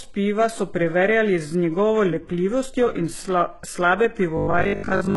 piva so preverjali z njegovo lepljivostjo in slabe pivovarje